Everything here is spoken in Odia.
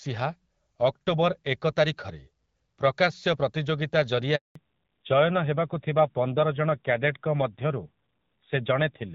ମସିହା, ଅକ୍ଟୋବର ଏକ ତାରିଖରେ, ପ୍ରକାଶ୍ୟ ପ୍ରତିଯୋଗିତା ଜରିଆରେ ଚୟନ ହେବାକୁ ଥିବା ପନ୍ଦର ଜଣ କ୍ୟାଡେଟ୍‌ଙ୍କ ମଧ୍ୟରୁ ସେ ଜଣେ ଥିଲେ ।